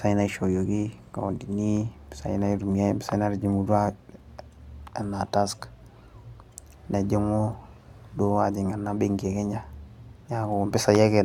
naishooyieki nkauntini, mpisai naitumiae, mpisai naatijing'utua, anaa tax nejing'u duoo aajing ena benki e kenya. neeku mpisai